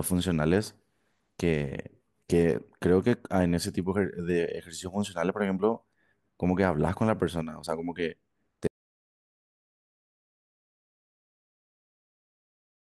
funcionales, que, que creo que ah, en ese tipo ejer- de ejercicios funcionales, por ejemplo, como que hablas con la persona, o sea, como que ten-